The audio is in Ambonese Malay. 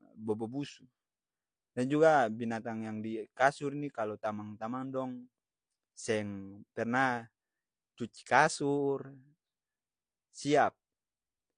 bobo busu. Dan juga binatang yang di kasur ni kalo tamang-tamang dong seng pernah cuci kasur, siap